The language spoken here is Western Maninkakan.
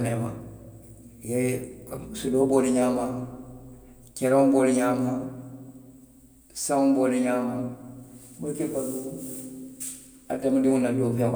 la i ma ee suloo be wo le ñaama, kereŋo be wo le ñaama, saŋo be wo le ñaama, minnu ka baluu hamadiŋo la doofeŋo